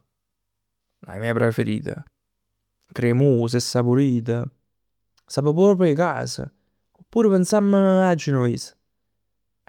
la mia preferita. Cremosa, è saporit, sap proprj 'e cas. Oppur pensamm 'a genuves.